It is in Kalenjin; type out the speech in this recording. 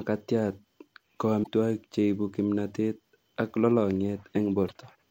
makatiat ko amitwokik cheibu kimnatet ak lolongyet eng borto